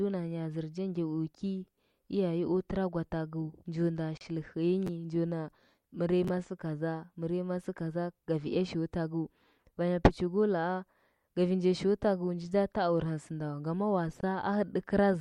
nayan zɚr ja ngya vo ki waye o tɚra gwataku njo nda shil hɚyanyi njo na mɚrima sɚ kaza, mɚri ma sɚ kaza gavi ea sho tagɚu vanya pɚchi ko laa gavi nja sho tagu nji da ta wurandɚ sɚnda wa, ngama wasa a hɚɗɗi kɚra